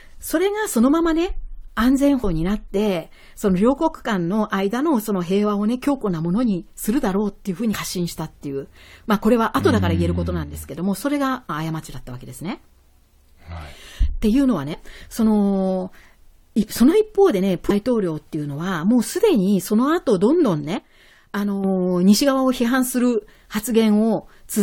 それがそのままね安全保障になってその両国間の間のその平和をね強固なものにするだろうっていうふうに過信したっていう、まあ、これは後だから言えることなんですけどもそれがまあ過ちだったわけですね。はい、っていうのはねそのその一方でねプ大統領っていうのはもうすでにその後どんどんね、あの西側を批判する発言を続